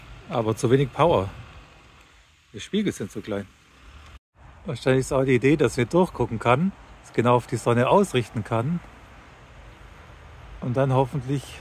aber zu wenig Power. Die Spiegel sind zu klein. Wahrscheinlich ist auch die Idee, dass wir durchgucken kann, es genau auf die Sonne ausrichten kann und dann hoffentlich